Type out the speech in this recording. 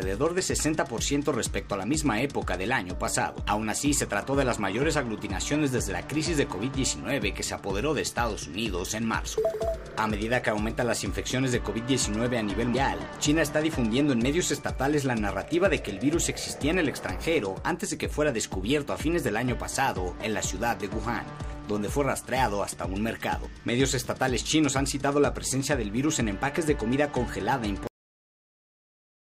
alrededor de 60% respecto a la misma época del año pasado. Aún así, se trató de las mayores aglutinaciones desde la crisis de COVID-19 que se apoderó de Estados Unidos en marzo. A medida que aumentan las infecciones de COVID-19 a nivel mundial, China está difundiendo en medios estatales la narrativa de que el virus existía en el extranjero antes de que fuera descubierto a fines del año pasado en la ciudad de Wuhan donde fue rastreado hasta un mercado. Medios estatales chinos han citado la presencia del virus en empaques de comida congelada e importada,